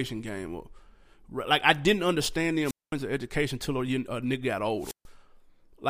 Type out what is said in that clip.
game up. Like I didn't understand the of education until a, a nigga got older. Like